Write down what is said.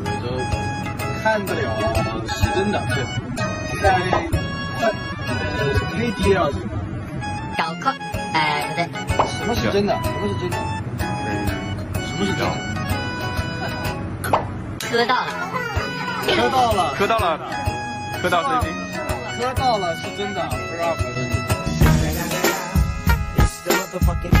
白粥，看得了是真的。对，开快。呃，K D L 是什么？搞客，哎不对。什么是真的？什么是真的？什么是搞？客，磕磕到了，磕到了，磕到了，磕到水晶。车到了，是真的，是啊，是